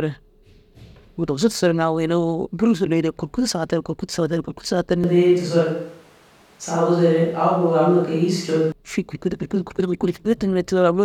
buu dugusu tigisoore ini au unnu bûrru ni kûrkuu saga terig kûrkuru saga terig kûrkruu saga terigiree tigisoore saga buzuere au keyi îsi coore fii dittiŋoore but